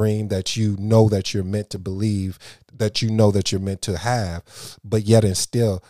dream that you know that you're meant to believe, that you know that you're meant to have. But yet and still,